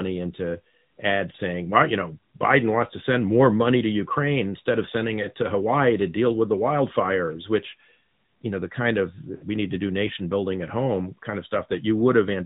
money into ads saying, well, you know, Biden wants to send more money to Ukraine instead of sending it to Hawaii to deal with the wildfires, which, you know, the kind of need to do nation building at home kind of stuff that you would have